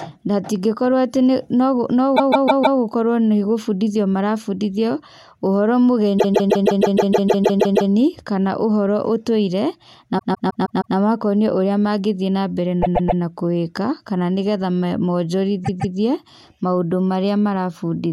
nahatĩngĩkorwo atĩ nĩ, nogũkorwo nĩ gũbundithio marabundithio ũhoro mũgeni, kana ũhoro ũtũire na makonio ũrĩa mangĩthie na mbere na kũwĩka kana nĩgetha monjorithie maũndũ marĩa marabundithio.